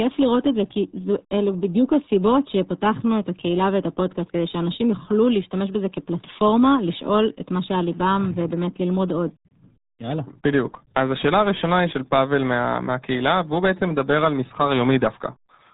כיף לראות את זה, כי זו, אלו בדיוק הסיבות שפתחנו את הקהילה ואת הפודקאסט, כדי שאנשים יוכלו להשתמש בזה כפלטפורמה, לשאול את מה שעל ליבם ובאמת ללמוד עוד. יאללה. בדיוק. אז השאלה הראשונה היא של פאבל מה, מהקהילה, והוא בעצם מדבר על מסחר יומי דווקא.